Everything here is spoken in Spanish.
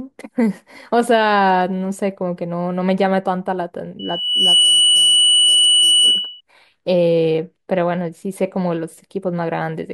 o sea, no sé, como que no, no me llama tanta la, aten- la, la atención ver fútbol. Eh, pero bueno, sí sé como los equipos más grandes, de